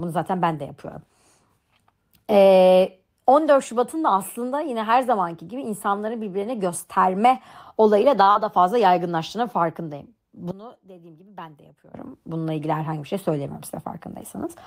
Bunu zaten ben de yapıyorum. Ee, 14 Şubat'ın da aslında yine her zamanki gibi insanların birbirine gösterme olayıyla daha da fazla yaygınlaştığının farkındayım. Bunu dediğim gibi ben de yapıyorum. Bununla ilgili herhangi bir şey söylemiyorum size farkındaysanız.